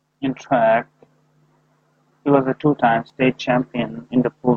In track, he was a two-time state champion in the pole